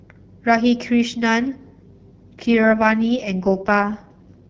Radhakrishnan Keeravani and Gopal